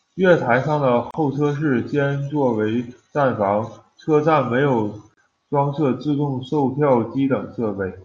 月台上的候车室兼做为站房，车站没有装设自动售票机等设备。